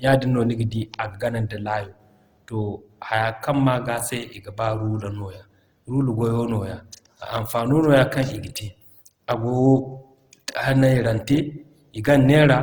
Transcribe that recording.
yaadin no niga di aga gana nda da layo. To haya kaŋ m'a g'a se iga ba Rula nooya. Rula goyo nooya, anfano nooya kaŋ iga te. A goo neerante, i gan neera